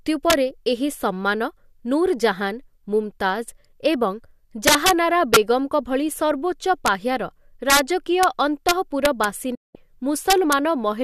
ପରେ ଏହି ସମ୍ମାନ ନୂରଜାହାନ୍, ମୁମତାଜ୍ ଏବଂ ଜାହାନାରା ବେଗମଙ୍କ ଭଳି ସର୍ବୋଚ୍ଚ ପାହ୍ୟାର ରାଜକୀୟ ଅନ୍ତଃପୁରବାସିନୀ ମୁସଲମାନ